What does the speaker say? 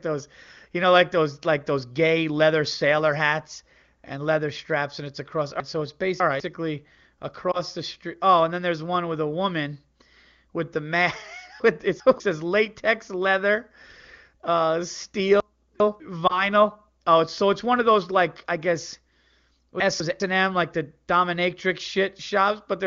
those, you know, like those like those gay leather sailor hats and leather straps, and it's across. All right, so it's basically across the street. Oh, and then there's one with a woman with the mask. with it says latex leather, uh, steel, vinyl. Oh, so it's one of those like I guess was it S and M like the dominatrix shit shops, but